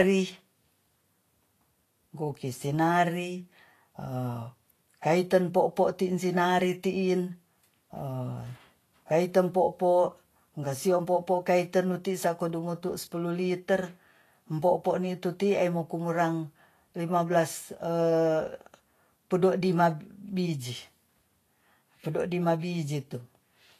kaiten po'po sinari tiin kaiten po'po kasion po'po kaiton nutin sakonutu spuluh liter mpo-mpo nituti emo kumurang limabelas podo' dima biji-